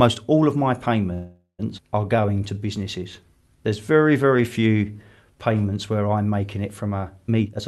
almost all of my payments are going to businesses. There's very, very few payments where I'm making it from a me as